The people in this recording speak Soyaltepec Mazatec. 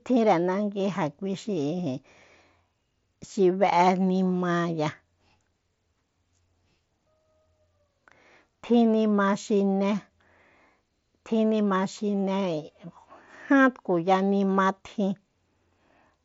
tjinre nangui ja kui xi ijin xi beꞌe nimaya tjin nima xine tjin nima xine ján tkuya nima tjin